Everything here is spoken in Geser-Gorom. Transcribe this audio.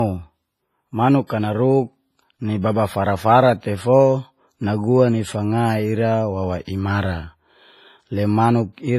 O manuk na naruk ni baba fara-fara tefo, naguan ni fanga ira wawa imara le manuk ira